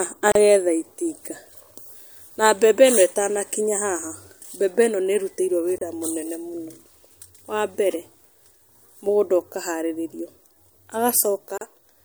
agetha itinga, na mbembe ĩno ĩtanakinya haha, mbembe ĩno nĩrutĩirwo wĩra mũnene mũno. Wambere mũgũnda ũkaharĩrĩrio, agacoka